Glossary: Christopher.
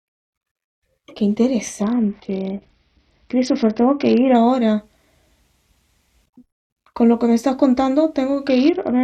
Qué interesante. Christopher, tengo que ir ahora. Con lo que me estás contando, tengo que ir. A